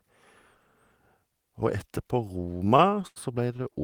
Og etterpå Roma så blei det